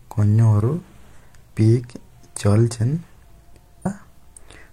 konyoru biik cheolchin